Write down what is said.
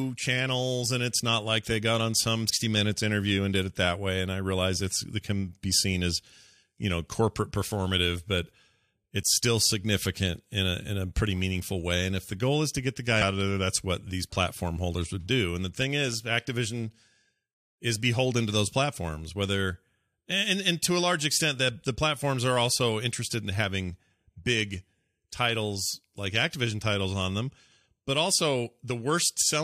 channels, and it's not like they got on some sixty minutes interview and did it that way. And I realize it's it can be seen as you know corporate performative, but it's still significant in a in a pretty meaningful way. And if the goal is to get the guy out of there, that's what these platform holders would do. And the thing is, Activision is beholden to those platforms, whether and and to a large extent that the platforms are also interested in having big titles like Activision titles on them, but also the worst selling